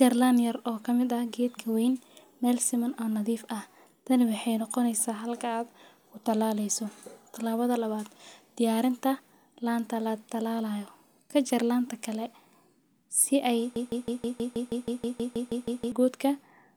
lan yar oo kamid ah gedka weyn, mel sidan oo nadif ah , tani waxay noqoneysaah halqacad talaleyso , talabada lawad diyarinta lanta latalalayo , kajar lanta kale si ay gedka